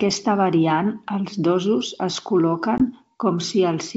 aquesta variant els dosos es col·loquen com si el